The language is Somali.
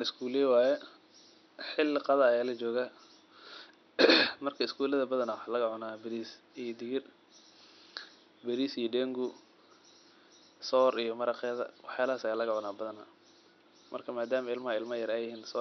skuley waye, xili qada ayaa lajogah, marka skulaha badanaa waxaa lagacunah baris digir, baris iyo dengu , soor iyo maraqeda, waxyalahas aa lagacunaah badanaa , madama ilmaha ilma yar ay yihin soor